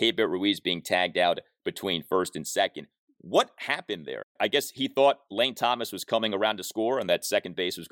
Keibert Ruiz being tagged out between first and second. What happened there? I guess he thought Lane Thomas was coming around to score and that second base was